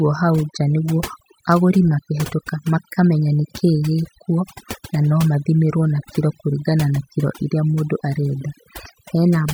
hau nja nĩguo agũri makĩhetũka makamenya nĩkĩĩ gĩkuo na no mathimĩrwo na kiro kũringana na kiro iria mũndũ arenda. Hena